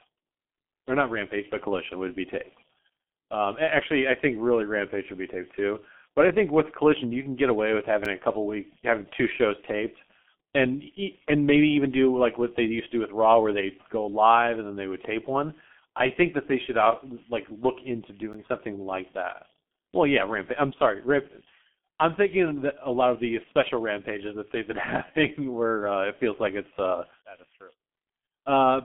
or not Rampage, but Collision would be taped. Um, actually, I think really Rampage should be taped too. But I think with Collision, you can get away with having a couple week, having two shows taped, and and maybe even do like what they used to do with Raw, where they go live and then they would tape one. I think that they should out, like look into doing something like that. Well, yeah, rampage. I'm sorry, rampage. I'm thinking that a lot of the special rampages that they've been having, where uh, it feels like it's uh, that is true. Uh,